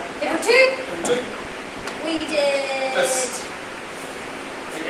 Number two. Number two.